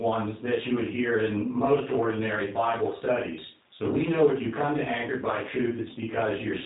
ones that you would hear in most ordinary Bible studies. So we know if you come to Anchored by Truth, it's because you're